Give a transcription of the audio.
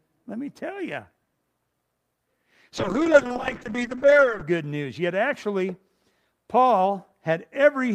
let me tell you. So, who doesn't like to be the bearer of good news? Yet, actually, Paul had every